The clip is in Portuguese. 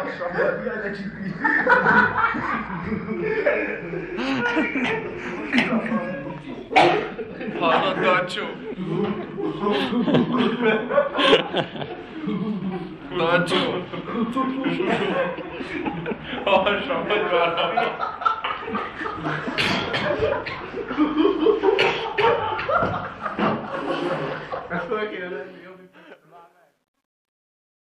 Dótil. Dótil. Ó, chama de arara. Estou aqui, né? Eu me Vai, velho. Vai,